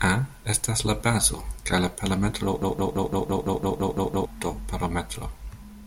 "a" estas la bazo kaj la parametro "alto"-parametro.